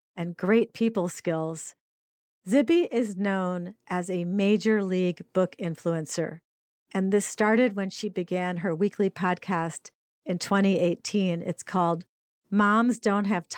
and great people skills. Zibby is known as a major league book influencer. And this started when she began her weekly podcast in 2018. It's called Moms Don't Have